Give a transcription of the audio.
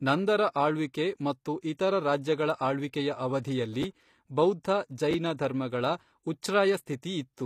ನಂದರ ಆಳ್ವಿಕೆ ಮತ್ತು ಇತರ ರಾಜ್ಯಗಳ ಆಳ್ವಿಕೆಯ ಅವಧಿಯಲ್ಲಿ ಬೌದ್ಧ, ಜೈನ ಧರ್ಮಗಳ ಉಚ್ಛ್ರಾಯ ಸ್ಥಿತಿ ಇತ್ತು.